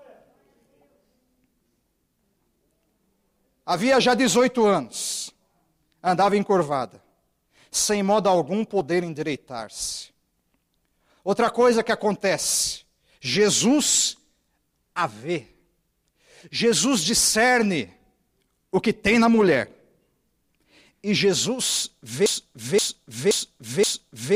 Havia já 18 anos, andava encurvada, sem modo algum poder endireitar-se. Outra coisa que acontece, Jesus a vê. Jesus discerne o que tem na mulher e Jesus vê